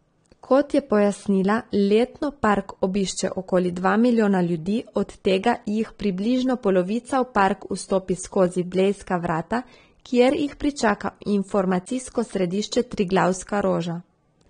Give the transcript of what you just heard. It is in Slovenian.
Kot je pojasnila, letno park obišče okoli dva milijona ljudi, od tega jih približno polovica v park vstopi skozi blejska vrata, kjer jih pričaka informacijsko središče Triglavska roža.